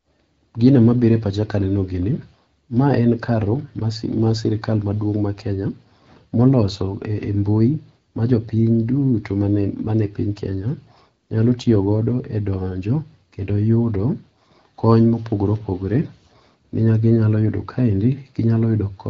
Gina mabiro e pacha ka aneno gini ,ma en kanyo mar sirikal maduong mar Kenya moloso e mbui ma jopiny duto mane piny Kenya nyalo tiyo godo donjo kendo yudo kony mopogore opogore magi nyalo yudo kaendi, ginyalo yudo